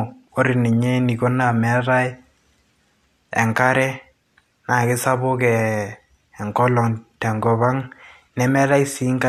ore ninye eniko naa meetae enkare. Naa kisapuk enkolong tenkop ang nemeetae sii